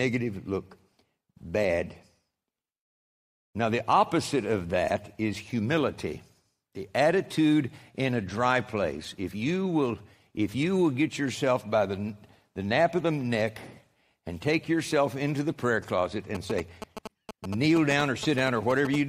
negative look, bad. Now, the opposite of that is humility, the attitude in a dry place. If you will, if you will get yourself by the, the nap of the neck and take yourself into the prayer closet and say, kneel down or sit down or whatever you